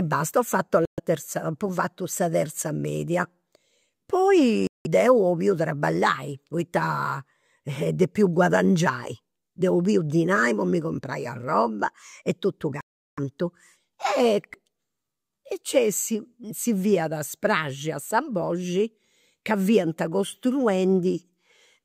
basta, ho fatto la terza, apu fatu sa terza media. Poi deu traballai, poita depiu guadangiai, deu 'oliu dinai po mi comporai arroba e totu cantu. E si fiat spraxia sa boxi ca costruendi